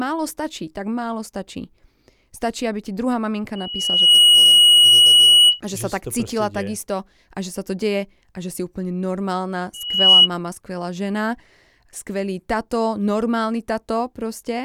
málo stačí, tak málo stačí. Stačí, aby ti druhá maminka napísala, že to je v poriadku. Že to tak je. A že, že sa tak cítila takisto a že sa to deje a že si úplne normálna, skvelá mama, skvelá žena, skvelý tato, normálny tato proste.